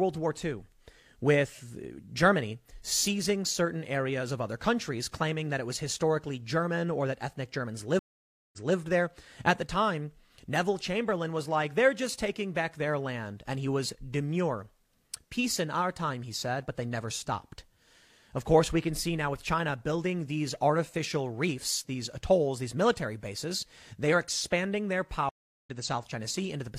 World War II with uh, Germany seizing certain areas of other countries, claiming that it was historically German or that ethnic Germans lived there. At the time, Neville Chamberlain was like, they're just taking back their land. And he was demure. Peace in our time, he said, but they never stopped. Of course, we can see now with China building these artificial reefs, these atolls, these military bases, they are expanding their power into the South China Sea, into the